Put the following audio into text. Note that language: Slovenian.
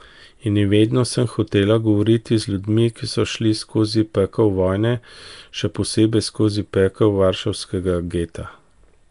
In vedno sem hotela govoriti z ljudmi, ki so šli skozi pekel vojne, še posebej skozi pekel varšavskega geta.